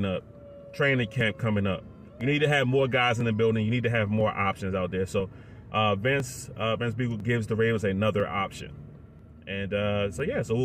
up, training camp coming up. You need to have more guys in the building. You need to have more options out there. So uh, Vince uh, Vince Biegel gives the Ravens another option. And uh, so, yeah, so